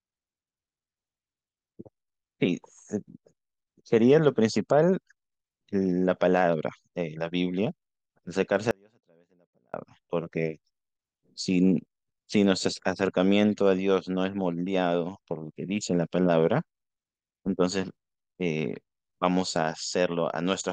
Sí, eh, sería lo principal, la palabra, eh, la Biblia, acercarse palabra, porque Si, si nuestro acercamiento a Dios no es moldeado por lo que dice la palabra, entonces eh, vamos a hacerlo a nuestra